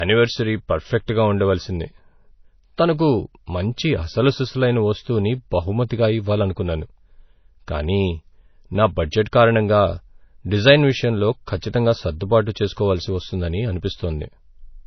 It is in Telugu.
యానివర్సరీ పర్ఫెక్ట్గా ఉండవలసింది, తనకు మంచి అసలుసిసలైన వస్తువును బహుమతిగా ఇవ్వాలనుకున్నాను. కానీ నా బడ్జెట్ కారణంగా డిజైన్ విషయంలో ఖచ్చితంగా సర్దుబాటు చేస్కోవలసి వస్తుందని అనిపిస్తోంది.